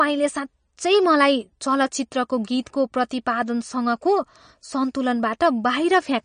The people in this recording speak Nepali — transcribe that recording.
तपाईँले साँच्चै मलाई चलचित्रको गीतको प्रतिपादनसँगको सन्तुलनबाट बाहिर